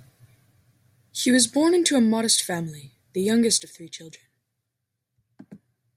He was born into a modest family, the youngest of three children.